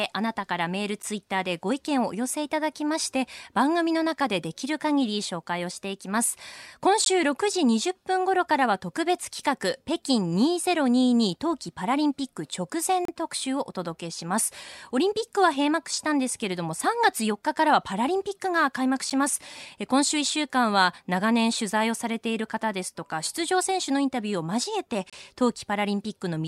あなたからメール、ツイッターでご意見をお寄せいただきまして、番組の中でできる限り紹介をしていきます。今週6時20分頃からは特別企画、北京2022冬季パラリンピック直前特集をお届けします。オリンピックは閉幕したんですけれども、3月4日からはパラリンピックが開幕します。今週1週間は長年取材をされている方ですとか、出場選手のインタビューを交えて、冬季パラリンピックの魅